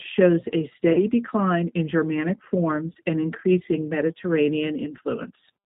shows a steady decline in Germanic forms and increasing Mediterranean influence.